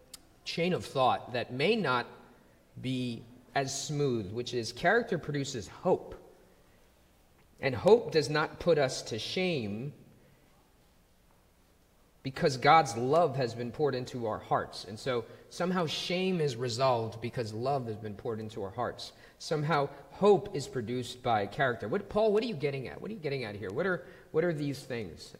chain of thought that may not be as smooth, which is character produces hope. And hope does not put us to shame because God's love has been poured into our hearts. And so somehow shame is resolved because love has been poured into our hearts. Somehow hope is produced by character. What, Paul, what are you getting at? What are you getting at here? What are, what are these things?